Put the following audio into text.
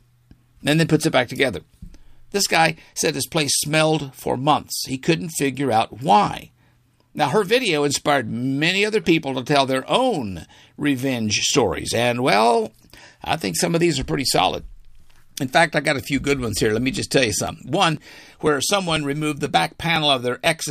and then puts it back together. This guy said his place smelled for months. He couldn't figure out why. Now, her video inspired many other people to tell their own revenge stories. And, well, I think some of these are pretty solid. In fact, I got a few good ones here. Let me just tell you some. One where someone removed the back panel of their ex's